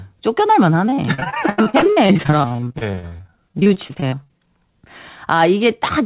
쫓겨날 만하네. 잘못했네, 이 사람. 네. 뉘우치세요. 아, 이게 딱